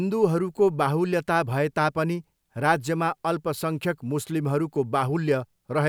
हिन्दुहरूको बाहुल्यता भए तापनि राज्यमा अल्पसङ्ख्यक मुस्लिमहरूको बाहुल्य